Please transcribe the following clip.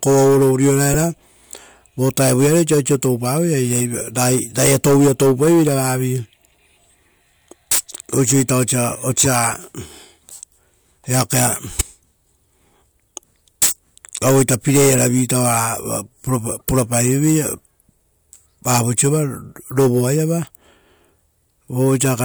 ou oro urio raera, vovutao iare osa oiso toupavoi, ari ragaia touvira toupaivera vavi. Oiso ita osaa eakea avero regeri ara pilai vi ta oara pura paioveira vavoiso va rovoo aiava, uva osa